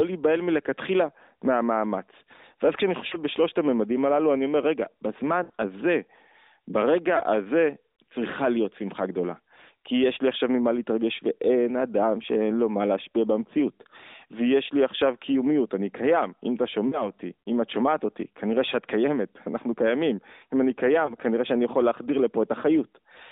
להיבהל מלכתחילה מהמאמץ. ואז כשאני חושב בשלושת הממדים הללו, אני אומר, רגע, בזמן הזה, ברגע הזה, צריכה להיות שמחה גדולה. כי יש לי עכשיו ממה להתרגש ואין אדם שאין לו מה להשפיע במציאות. ויש לי עכשיו קיומיות, אני קיים, אם אתה שומע אותי, אם את שומעת אותי, כנראה שאת קיימת, אנחנו קיימים. אם אני קיים, כנראה שאני יכול להחדיר לפה את החיות.